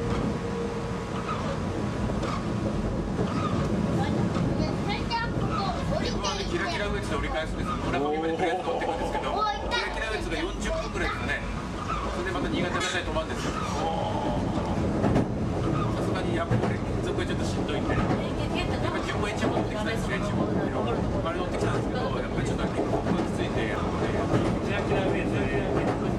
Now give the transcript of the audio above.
口で折り返すんですよ。